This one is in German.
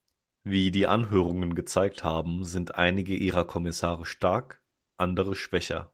Wie die Anhörungen gezeigt haben, sind einige Ihrer Kommissare stark, andere schwächer.